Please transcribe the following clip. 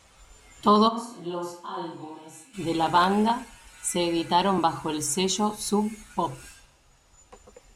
Todos los álbumes de la banda se editaron bajo el sello Sub Pop.